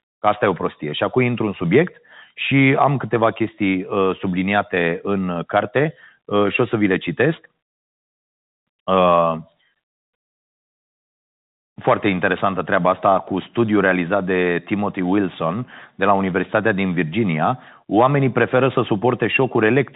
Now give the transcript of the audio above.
Că asta e o prostie. Și acum intru în subiect și am câteva chestii uh, subliniate în carte uh, și o să vi le citesc. Uh, foarte interesantă treaba asta cu studiul realizat de Timothy Wilson de la Universitatea din Virginia. Oamenii preferă să suporte șocuri